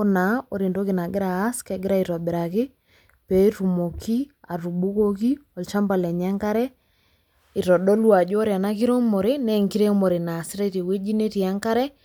naa wore entoki nakira aasa, kegira aitobiraki peetumoki atubukoki olshamba lenye enkare, itodolu ajo wore ena kiremore, naa enkiremore naasitae tewueji netii enkare,